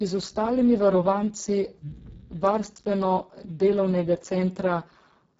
z ostalimi varovanci Varstveno delovnega centra